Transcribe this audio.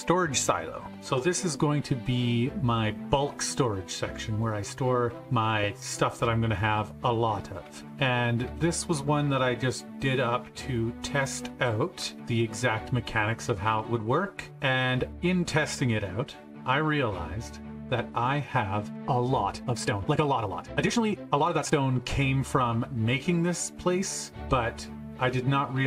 storage silo. So this is going to be my bulk storage section where I store my stuff that I'm going to have a lot of. And this was one that I just did up to test out the exact mechanics of how it would work. And in testing it out, I realized that I have a lot of stone, like a lot, a lot. Additionally, a lot of that stone came from making this place, but I did not